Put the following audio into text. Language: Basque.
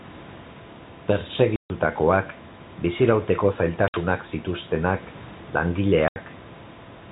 Pertsegitutakoak, bizirauteko zailtasunak zituztenak, langileak...